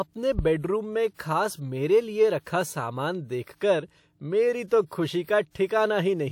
अपने बेडरूम में खास मेरे लिए रखा सामान देखकर मेरी तो खुशी का ठिकाना ही नहीं